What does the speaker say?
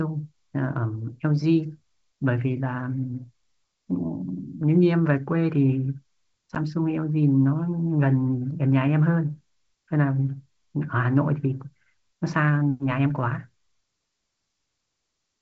Samsung à, ở LG bởi vì là ừ, nếu như em về quê thì Samsung LG nó gần gần nhà em hơn nên là ở Hà Nội thì nó xa nhà em quá